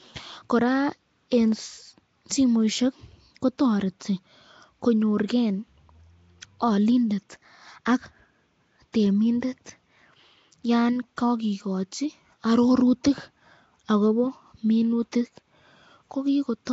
koraa en simoishek kotoreti konyoor geeolindet ak temindet yaan kagigochi ororutik agobo minutik ko kigotoret